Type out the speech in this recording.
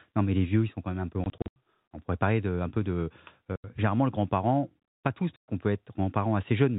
non, mais les vieux, ils sont quand même un peu en trop. On pourrait parler de, un peu de. Euh, généralement, le grand-parent, pas tous, parce qu'on peut être grand-parent assez jeune, mais